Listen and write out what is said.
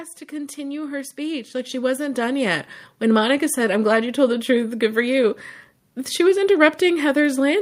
has to continue her speech. Like she wasn't done yet. When Monica said, I'm glad you told the truth, good for you, she was interrupting Heather's